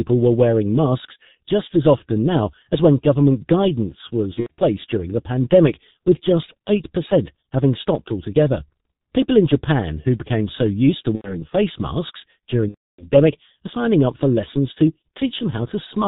people were wearing masks just as often now as when government guidance was in place during the pandemic, with just 8% having stopped altogether. People in Japan who became so used to face masks during pandemic are signing up for lessons to teach them how to smile